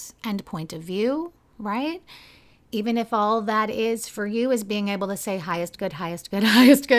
and point of view, right? Even if all that is for you is being able to say highest good, highest good, highest good,